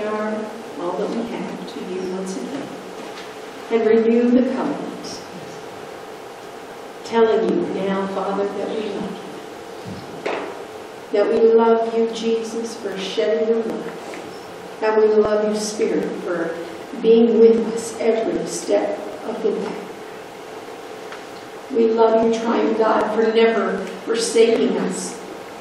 are, all that we have to you once again. And renew the covenant, telling you now, Father, that we love you. That we love you, Jesus, for shedding your blood. And we love you, Spirit, for being with us every step of the way. We love you, Triune God, for never forsaking us,